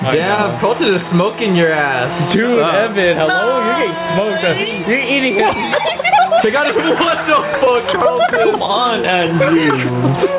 fine. Damn, Carlton is smoking your ass. Dude, Evan, hello? No! You're getting smoked. You're eating it. Check out what the fuck, Carlton? Come on, Andrew. Wait,